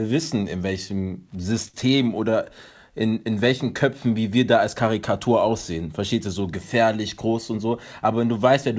wir wissen, in welchem System oder in, in welchen Köpfen, wie wir da als Karikatur aussehen. Versteht ihr? So gefährlich, groß und so. Aber wenn du weißt, wer du